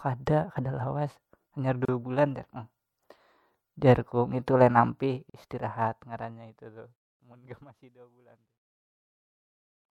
kada kada lawas hanyar dua bulan jar eh jarku ngintu lain ampih isitrahat ngarannya itu tu amun kam masih dua bulan tuh,